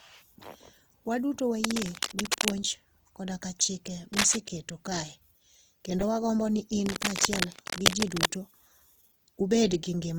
Waduto wayie gi puonj koda chike miseketo kae, kendo wagombo ni in kaachiel gi jotugo ubed gi ngima